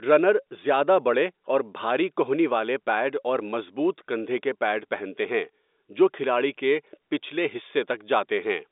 Runner زیادہ بڑے اور بھاری کہنی والے پیڈ اور مضبوط کندھے کے پیڈ پہنتے ہیں جو کھلاڑی کے پچھلے حصے تک جاتے ہیں۔